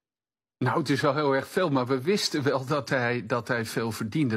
Nou, het is wel heel erg veel, maar we wisten wel dat hij, dat hij veel verdiende.